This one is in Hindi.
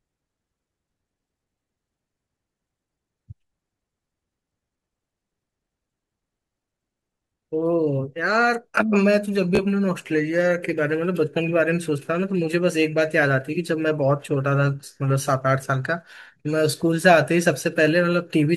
ओ यार अब मैं तो जब भी अपने ऑस्ट्रेलिया के बारे में मतलब बचपन के बारे में सोचता हूँ ना तो मुझे बस एक बात याद आती है कि जब मैं बहुत छोटा था मतलब सात आठ साल का मैं स्कूल से आते ही सबसे पहले मतलब टीवी